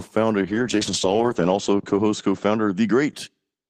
founder here, Jason Stallworth, and also co host, co founder, The Great.